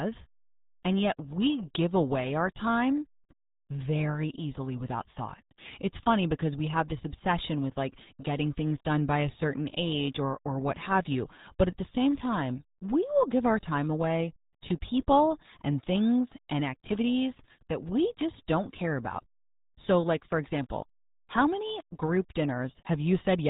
and yet we give away our time very easily without thought. It's funny because we have this obsession with like getting things done by a certain age or or what have you, but at the same time, we will give our time away to people and things and activities that we just don't care about. So like for example, how many group dinners have you said